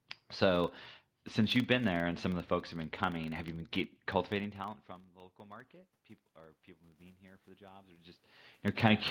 so since you've been there and some of the folks have been coming, have you been get, cultivating talent from the local market? People are people moving here for the jobs, or just you know, kind of